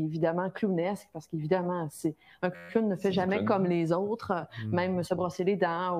évidemment, clownesque, parce qu'évidemment, c'est un clown ne fait jamais comme les autres, hmm. même se brosser les dents